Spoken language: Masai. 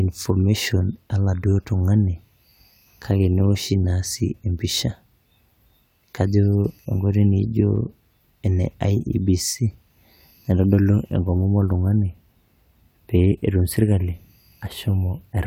information oladuo tung'ani kake neoshi naa sii empisha kajo enkoitoi naijo ene IEBC naitodolu enkomom oltung'ani pee etum sirkali ashomo